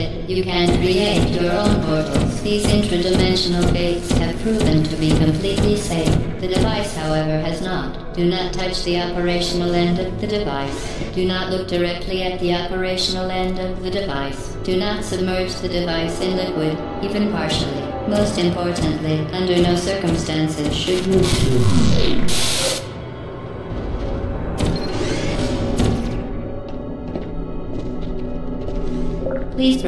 it, you can create your own portals. These interdimensional gates have proven to be completely safe. The device, however, has not. Do not touch the operational end of the device. Do not look directly at the operational end of the device. Do not submerge the device in liquid, even partially. Most importantly, under no circumstances should you... Please